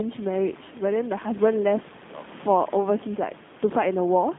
marriage but then the husband left for overseas like to fight in a war